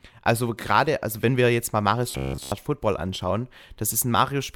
also gerade, also wenn wir jetzt mal Mario Strikers Charge Football anschauen, das ist ein Mario-Spiel,